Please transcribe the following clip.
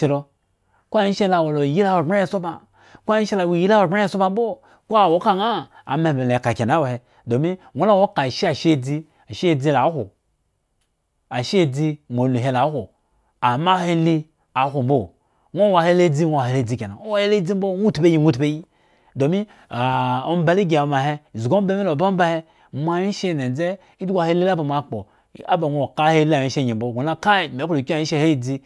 lo ko awyenshe lo awola iyli ahogbren eson baŋ ko awyenshe lo awo la iyli ahogbren eson baŋ mbo, ko awo ka ŋha eme mela kakena wo he, domi ŋwo lu aŋwo ka ashe ashe eadzi, asheadzi la hwo, asheadzi moalu hila hwo ama hali ahwo mbo ŋwo wo hali adziŋwo wo hali adzi kena, ŋwo hali hali adzi mbo ŋwo tpuayi ŋwo tpuayi domi ah omba la gi wo mahe zgi omba milo ba ombahe moawyenshe dzendze idhgu hali la kpo oba ŋwo ka hali awyenshe angyi mbo gŋo la kai me klo kyu awyenshehe adzi